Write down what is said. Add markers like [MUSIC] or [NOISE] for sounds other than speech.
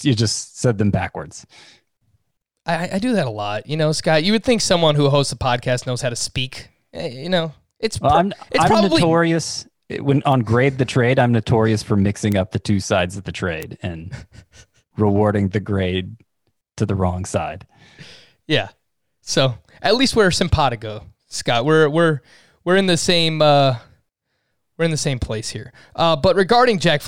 you just said them backwards. I, I do that a lot, you know, Scott. You would think someone who hosts a podcast knows how to speak. Eh, you know, it's well, I'm, it's I'm probably, notorious eh, when on grade the trade. I'm notorious for mixing up the two sides of the trade and [LAUGHS] rewarding the grade to the wrong side. Yeah, so at least we're simpatico, Scott. We're we're we're in the same uh, we're in the same place here. Uh, but regarding Jack